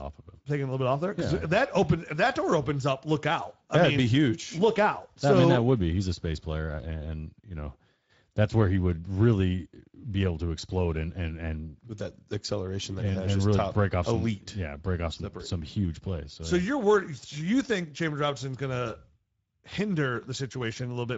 off of him. Taking a little bit off there because Yeah. that open if that door opens up, look out. I That'd mean, be huge. Look out. so I mean, that would be. He's a space player, and, and you know, that's where he would really be able to explode and and and, with that acceleration that he has, and just really top break off some elite. yeah, break off some, some huge plays. So, so yeah. you're worried. You think James Robinson's gonna hinder the situation a little bit